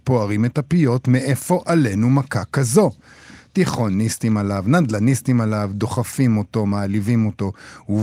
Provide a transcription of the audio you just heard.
פוערים את הפיות, מאיפה עלינו מכה כזו? תיכוניסטים עליו, נדלניסטים עליו, דוחפים אותו, מעליבים אותו.